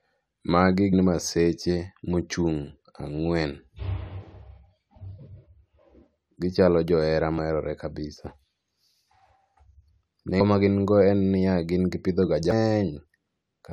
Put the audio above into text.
Magi gin maseche mochung' ang'wen, gichalo johera moherore kabisa. Nengo magin go en niya, gin gipidhoga mang'eny